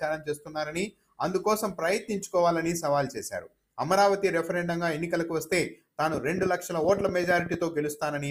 ప్రచారం చేస్తున్నారని అందుకోసం ప్రయత్నించుకోవాలని సవాల్ చేశారు అమరావతి రెఫరెండంగా ఎన్నికలకు వస్తే తాను రెండు లక్షల ఓట్ల మెజారిటీతో గెలుస్తానని